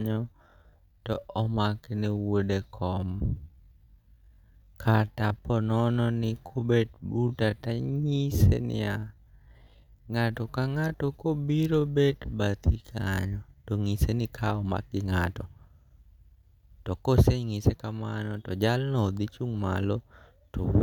to makne go wuode kom. Kaa ponono ni kobet buta tanyise niya, ng'ato ka ng'ato kobiro bet bathi kanyo, to ng'ise ni ka omak gi ng'ato. To koseng'ise kamano to jalno dhi chung' malo, to